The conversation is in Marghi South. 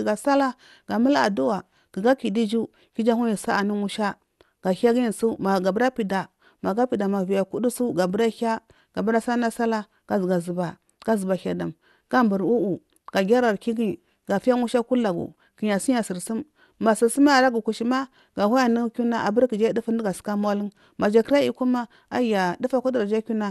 ga sallahaa sallah ga ayi aduwa. Ku iju anayi sala anu ngusha ga hiya giyi su magu abira pida magu apida ma viyi akadu ga sallahna sallah ha zuwa zuba ga umbun uwu ga giyari kigiyi ga afiya ngusha aku layu ma suri sum ayi aragu kusha ma gu awayi unu kuyuna abir kija dufu dugu aska muban maja kirayi kuma aya dufu akuri